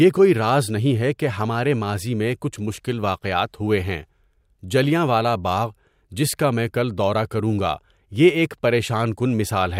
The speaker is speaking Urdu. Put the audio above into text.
کوئی راز نہیں ہے کہ ہمارے ماضی میں کچھ مشکل واقعات ہوئے ہیں جلیانوالہ باغ، جس کا میں کل دورہ کروں گا، یہ ایک پریشان کُن مثال